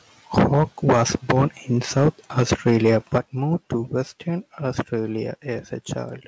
Hawke was born in South Australia but moved to Western Australia as a child.